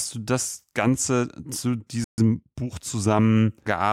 du das Ganze zu diesem Buch zusammengearbeitet,